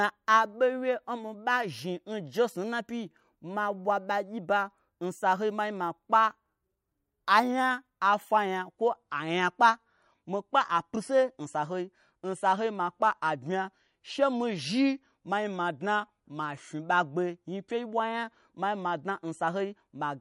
aɓo wye n mi ɓa zhni njesnu n na pyi ma ɓwa ɓa gyi ɓa n soho sohoi ma. zhni ma kpa anya afwa nya kwo anya kpa, mi kpa apise n saho sahoi ma kpa abmya shemi zhi ma zhni ma dna mafnyi ɓa gbe nyi pyei ɓwa nya ma zhni ma dna n sa hoi ma